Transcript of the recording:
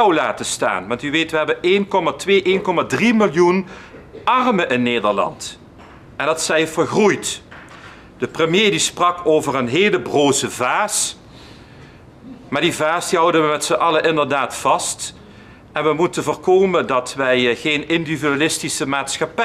laten staan. Want u weet, we hebben 1,2, 1,3 miljoen armen in Nederland. En dat zijn vergroeid. De premier die sprak over een hele broze vaas. Maar die vaas die houden we met z'n allen inderdaad vast. En we moeten voorkomen dat wij eh, geen individualistische maatschappij